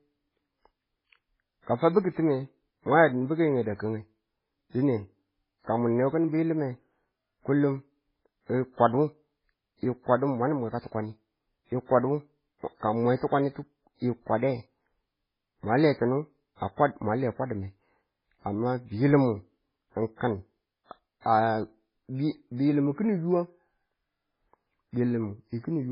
ka fabu ki̱time mwayadu nubu ka yingde a ki̱ne dine ka mwan a ne ki̱nin biyilim me kullum ng kwadu nge kwadu mwa nun mwe ka tukwani yi kwadu ka ng mwe tukwanitu nge kwade mwa letunu a kwad mwa le kwadune amma biyilim ng kin a- a b- biyilimmu kini yuang biyilimmu kini